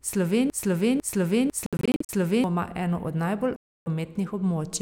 Slovenija dvoma eno od najbolj rokometnih območij.